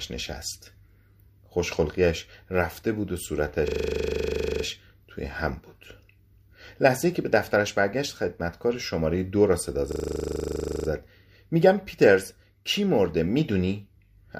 نشست خوشخلقیش رفته بود و صورتش توی هم بود لحظه که به دفترش برگشت خدمتکار شماره دو را صدا زد میگم پیترز کی مرده میدونی؟